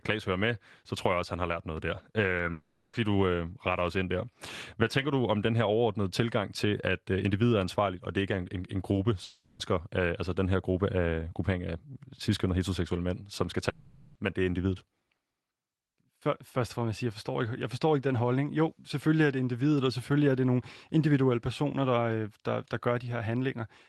Klaas hører med, så tror jeg også, han har lært noget der. Øh, fordi du øh, retter os ind der. Hvad tænker du om den her overordnede tilgang til, at øh, individet er ansvarligt, og det ikke er en, en, en gruppe, som ønsker, øh, altså den her gruppe af, gruppering af cis og heteroseksuelle mænd, som skal tage men det er individet? først og fremmest sige, jeg forstår, ikke, jeg forstår ikke den holdning. Jo, selvfølgelig er det individet, og selvfølgelig er det nogle individuelle personer, der, øh, der, der gør de her handlinger,